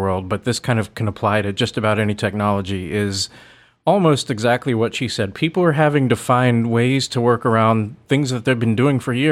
world, but this kind of can apply to just about any technology. Is almost exactly what she said. People are having to find ways to work around things that they've been doing for years